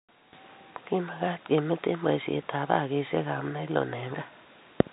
Kimakat kemete baisiet ab bagisiek abnailon eng kaa.